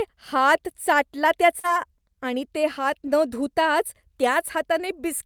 हात चाटला त्याचा आणि ते हात न धुताच त्याच हाताने बिस्कीट